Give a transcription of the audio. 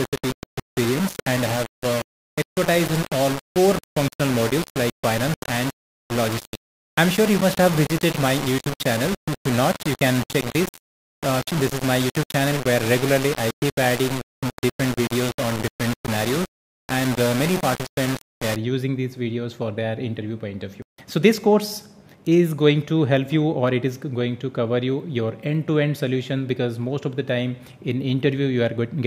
SAP experience and I have uh, expertise in all core functional modules like finance and logistics. I'm sure you must have visited my YouTube channel. If you not, you can check this uh, this is my YouTube channel where regularly I keep adding different videos on different scenarios and uh, many participants they are using these videos for their interview point of view. So this course is going to help you or it is going to cover you your end-to-end -end solution because most of the time in interview you are